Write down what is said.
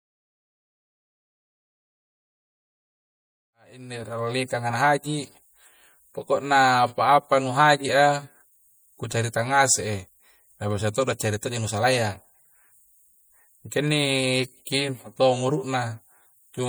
Kehidupang accarita a teppa kua inni narolikanga na haji' pokok na apa-apa nu haji'a kucarita ngase'i na macca todoja accarita nu salahyya kinni kep tong umuru'na